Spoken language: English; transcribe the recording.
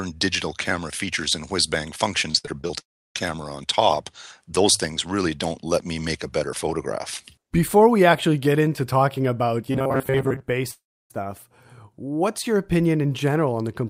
digital camera features and whiz bang functions that are built camera on top. Those things really don't let me make a better photograph. Before we actually get into talking about, you know, our favorite basics stuff, what's your opinion in general on the